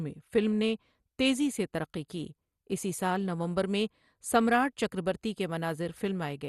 میں فلم نے تیزی سے ترقی کی، اسی سال نومبر میں سمراٹ چکربرتی کے مناظر فلمائے گئے۔